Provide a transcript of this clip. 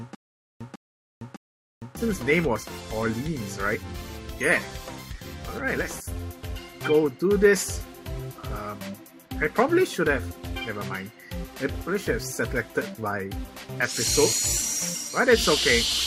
costume's name was Orleans, right? Yeah. Alright, let's go do this. Um, I probably should have... Never mind. I probably should have selected my episode. But it's okay